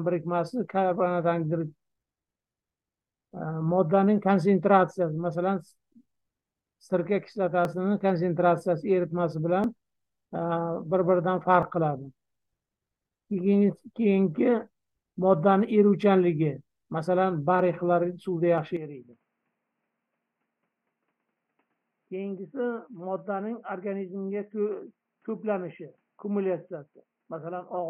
birikmasi karbonat e, moddaning konsentratsiyasi masalan sirka kislotasini konsentratsiyasi eritmasi bilan e, bir biridan farq qiladi keyingi moddani eruvchanligi masalan barixlar suvda yaxshi eriydi keyingisi moddaning organizmga to'planishi kumulyatsiyasi masalan og'ir